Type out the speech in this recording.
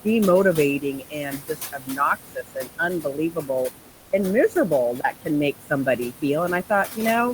demotivating and just obnoxious and unbelievable and miserable that can make somebody feel. And I thought, you know,